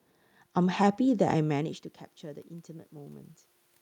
I'm happy that I managed to capture the intimate moment